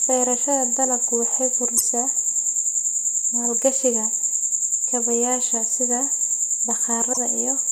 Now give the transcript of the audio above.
Beerashada dalaggu waxay kordhisaa maalgashiga kaabayaasha sida bakhaarada iyo